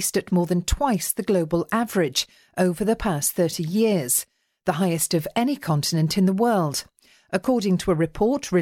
at more than twice the global average over the past 30 years, the highest of any continent in the world, according to a report